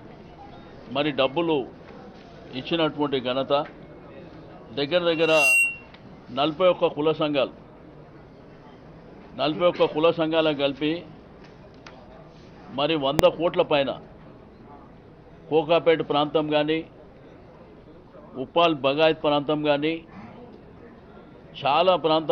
మరి డబ్బులు ఇచ్చినటువంటి ఘనత దగ్గర దగ్గర నలభై ఒక్క కుల సంఘాలు నలభై ఒక్క కుల సంఘాలను కలిపి మరి వంద కోట్ల పైన కోకాపేట ప్రాంతం కానీ ఉప్పాల్ బగాయత్ ప్రాంతం కానీ చాలా